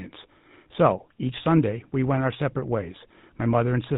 So, each Sunday, we went our separate ways, my mother and